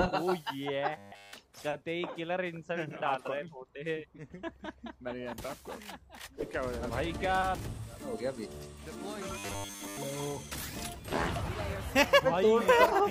ओ ये oh, कहते ही killer insult डाल रहे होते मैं नहीं जानता आपको क्या हो गया भाई क्या हो गया तो अभी भाई